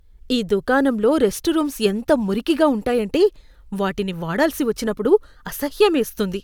ఈ దుకాణంలో rest rooms ఎంత మురికిగా ఉంటాయంటే, వాటిని వాడాల్సి వచ్చినప్పుడు అసహ్యమేస్తుంది.